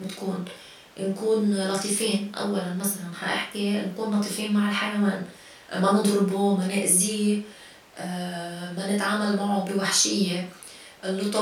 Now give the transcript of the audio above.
تكون نكون لطيفين. أوّلاً مسلاً حا إحكي نكون لطيفين مع الحيوان ما نضربو ما نأزي ما نتعامل معو بي وحشيّة. اللُّطف